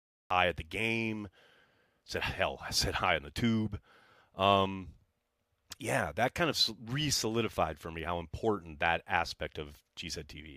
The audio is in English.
hi at the game. Said hell, I said hi on the tube. Um, yeah, that kind of re solidified for me how important that aspect of GZ TV